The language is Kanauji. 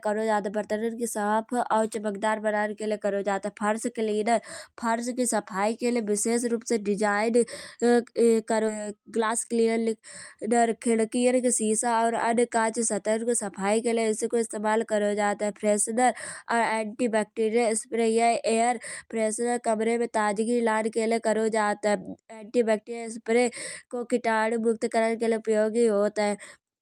करो जात है। बर्तनों को साफ और चमकदार बनान के लाए करो जात है। फर्श क्लीनर फर्श की सफाई के लाए विशेष रूप से डिज़ाइन करो ग्लास क्लीनर खिड़कियाँ के शीशा और अन्य काँच सतहन को सफाई के लाए इसको इस्तेमाल करो जात है। फ्रेश्नर और एंटी बैक्टीरिया स्प्रे ये एयर फ्रेश्नर कमरे में ताजगी लान के लाए करो जात है। एंटी बैक्टीरिया स्प्रे कीटादु मुक्त करण के लाए उपयोगी होत है।